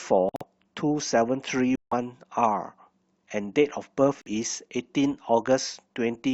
four two seven three one R and date of birth is eighteen August twenty